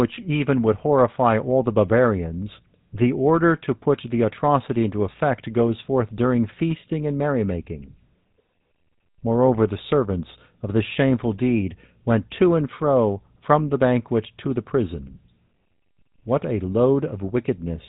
which even would horrify all the barbarians, the order to put the atrocity into effect goes forth during feasting and merrymaking. Moreover, the servants of this shameful deed went to and fro from the banquet to the prison. What a load of wickedness